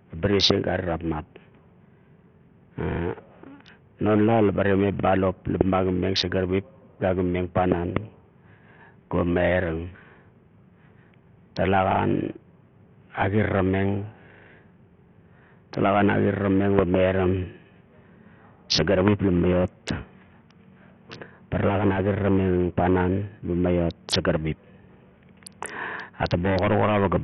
Ba ties gare tapmat na non lap laba temeba lop la ba maginameng sagarabip ga agimameng panan ba miarang talakan agirarameng, talakan agirarameng b miairam sagarabip ba maiot, pa talakan agirarameng panan, ba maiot sagarabip. Atabo karugara a paga